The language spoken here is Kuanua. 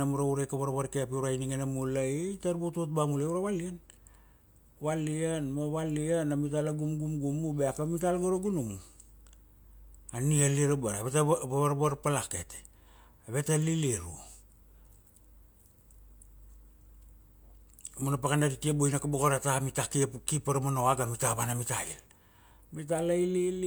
nam ra uraika varvarkia pi urai ningene mulai, tar vutvutba mulai uro valian, valian ma valian, amital a gum gum gumu, bea kamimital go ra gunumu. Ania lir abara, ave ta varvarpala kete, ave ta liliru, a mana pakana ari tia boinaka boko ra ta, amita kia, ki pa ra mana oaga anita vana, amita il. Amita la il, il,